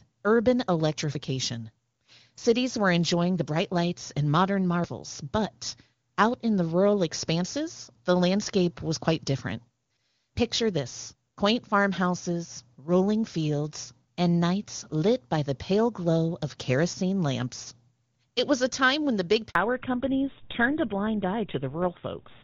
urban electrification. Cities were enjoying the bright lights and modern marvels, but out in the rural expanses, the landscape was quite different. Picture this quaint farmhouses, rolling fields, and nights lit by the pale glow of kerosene lamps. It was a time when the big power companies turned a blind eye to the rural folks,